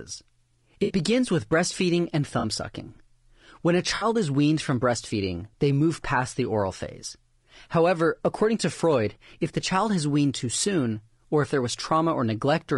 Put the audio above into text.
It begins with breastfeeding and thumb sucking. When a child is weaned from breastfeeding, they move past the oral phase. However, according to Freud, if the child has weaned too soon, or if there was trauma or neglect